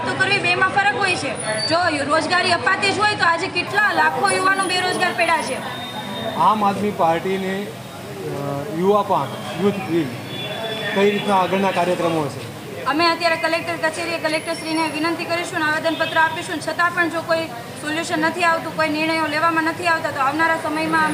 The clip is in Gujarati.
વાતો કરવી બેમાં ફરક હોય છે જો રોજગારી અપાતી જ હોય તો આજે કેટલા લાખો યુવાનો બેરોજગાર પડ્યા છે આમ આદમી પાર્ટીની યુવા પાંખ યુથ બિલ કઈ રીતના આગળના કાર્યક્રમો હશે અમે અત્યારે કલેક્ટર કચેરીએ કલેક્ટરશ્રીને વિનંતી કરીશું અને આવેદનપત્ર આપીશું છતાં પણ જો કોઈ સોલ્યુશન નથી આવતું કોઈ નિર્ણયો લેવામાં નથી આવતા તો આવનારા સમયમાં અમે